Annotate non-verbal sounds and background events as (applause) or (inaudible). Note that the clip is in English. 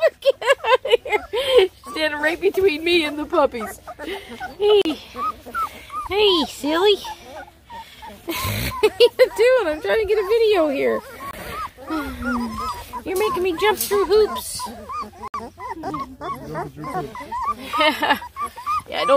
right between me and the puppies. Hey, hey, silly. what are you doing? I'm trying to get a video here. You're making me jump through hoops. (laughs) yeah, I don't